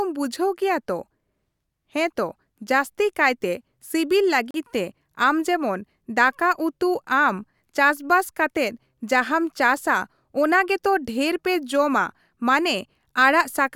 ᱵᱩᱡᱷᱟᱹᱣ ᱜᱮᱭᱟ ᱛᱚ, ᱦᱮᱸᱛᱚ ᱡᱟᱹᱥᱛᱤ ᱠᱟᱭᱛᱮ ᱥᱤᱵᱤᱞ ᱞᱟᱹᱜᱤᱫ ᱛᱮ ᱟᱢ ᱡᱮᱢᱚᱱ ᱫᱟᱠᱟ ᱩᱛᱩ ᱟᱢ ᱪᱟᱥᱵᱟᱥ ᱠᱟᱛᱮᱜ ᱡᱟᱦᱟᱢ ᱪᱟᱥᱟ ᱚᱱᱟ ᱜᱮᱛᱚ ᱰᱷᱮᱨ ᱯᱮ ᱡᱚᱢᱟ ᱢᱟᱱᱮ ᱟᱲᱟᱜ ᱥᱟᱠᱟᱢ